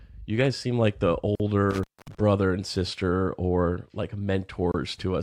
"You guys seem like the older brother and sister, or like mentors to